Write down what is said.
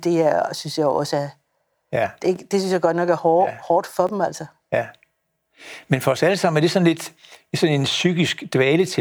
det er, synes jeg også er... Ja. Det, det synes jeg godt nok er hår, ja. hårdt for dem, altså. Ja. Men for os alle sammen er det sådan lidt sådan en psykisk dvaletilstand